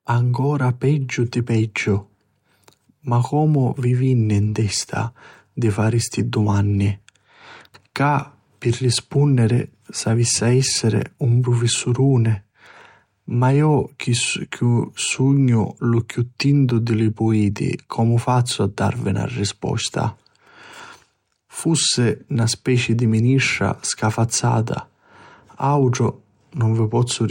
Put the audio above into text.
Ancora peggiu di peggiu. Ma comu vi vinni 'n testa di fari sti dumanni. Cca pi rispunniri s'avissi a essiri un prufissuruni ma iu chi sugnu lu chiù tintu di li pueti comu fazzu a darvi na risposta? Fussi na speci di ministra scafazzata. Autru nun vi pozzi